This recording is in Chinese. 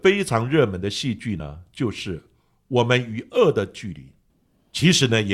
非常热门的戏剧呢，就是《我们与恶的距离》，其实呢，也